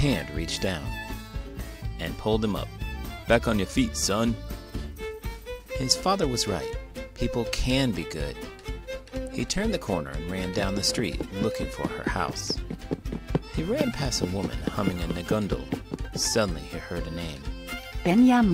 hand reached down and pulled him up. Back on your feet, son. His father was right. People can be good. He turned the corner and ran down the street, looking for her house. He ran past a woman humming a nagundal Suddenly he heard a name. Benjamin?